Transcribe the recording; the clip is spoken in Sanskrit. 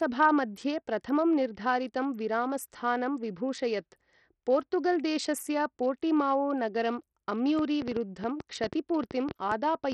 जनसभामध्ये प्रथमं निर्धारितं विरामस्थानम् विभूषयत् पोर्तुगल्देशस्य पोर्टिमाओ नगरम् अम्युरी विरुद्धं क्षतिपूर्तिं आदापयितुं